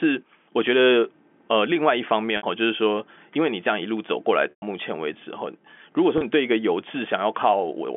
是我觉得，呃，另外一方面哈，就是说，因为你这样一路走过来到目前为止哈，如果说你对一个有志想要靠我